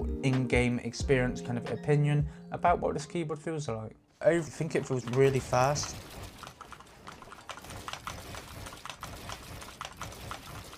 in-game experience kind of opinion about what this keyboard feels like. Overall, think it feels really fast.